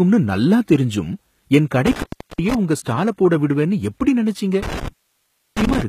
நல்லா தெரிஞ்சும் என் கடைக்கு உங்க ஸ்டால போட விடுவேன்னு எப்படி நினைச்சீங்க,